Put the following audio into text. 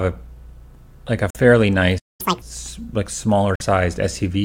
a like a fairly nice like like smaller sized SUV.